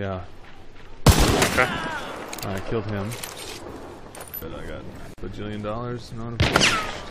Yeah. Okay. I killed him. But I got a bajillion dollars not a